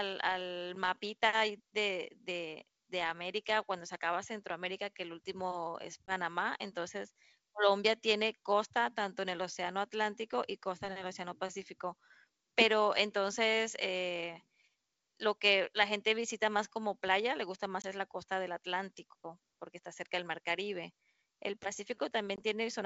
al al mapita ahí de de de América, cuando se acaba Centroamérica, que el último es Panamá, entonces Colombia tiene costa tanto en el océano Atlántico y costa en el océano Pacífico. Pero entonces, eh, lo que la gente visita más como playa, le gusta más es la costa del Atlántico, porque está cerca del Mar Caribe. El Pacífico también tiene zonas